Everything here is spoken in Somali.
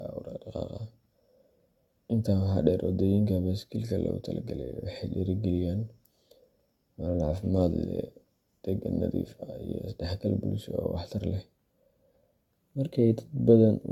ah u dhaqdhaqaaqa. Intaa waxaa dheer, waddooyinka baaskiilka loogu talagalay waxay dhiirrigeliyaan nolol caafimaad leh, deegaan nadiif ah, iyo isdhexgal bulsho oo waxtar leh. Marka ay dad badan u